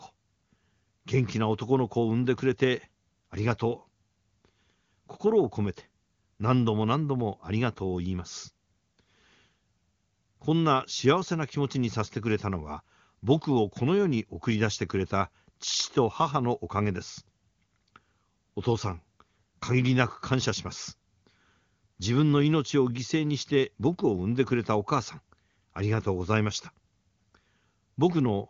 こ元気な男の子を産んでくれてありがとう心を込めて何度も何度もありがとうを言いますこんな幸せな気持ちにさせてくれたのは僕をこの世に送り出してくれた父と母のおかげですお父さん限りなく感謝します自分の命を犠牲にして僕を産んでくれたお母さんありがとうございました僕の